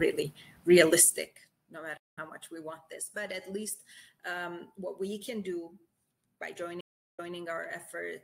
really realistic, no matter how much we want this. But at least um, what we can do by joining our efforts,